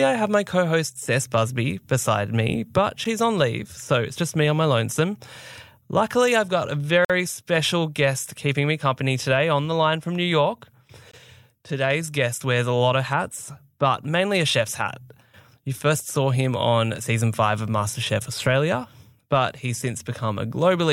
I have my co host Cec Busby beside me, but she's on leave, so it's just me on my lonesome. Luckily, I've got a very special guest keeping me company today on the line from New York. Today's guest wears a lot of hats, but mainly a chef's hat. You first saw him on season five of MasterChef Australia, but he's since become a globally